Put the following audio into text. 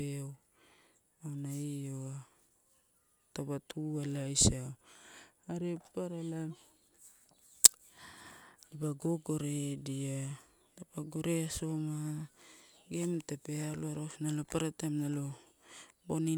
eu, auna ioai taupa tualaisau. Are papara ela dipa gogoredia tadipa gore asoma game tape aloa rausu nalo papara taim nalo boninai